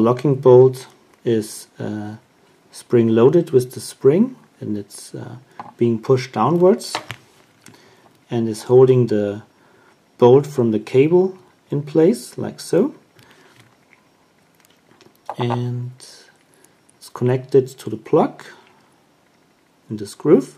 locking bolt is uh, spring loaded with the spring and it's uh, being pushed downwards and is holding the bolt from the cable in place like so and it's connected to the plug in this groove